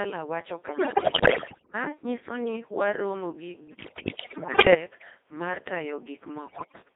wacho kama: "Ma nyiso ni waromo gi tich matek mar tayo gikmoko."